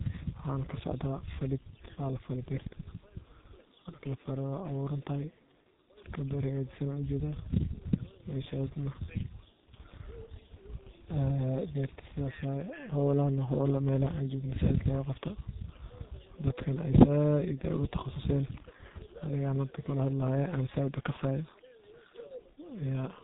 na kasocda falitan walafaley berta marka beer hagajisan ayan ujeda berta sidas waye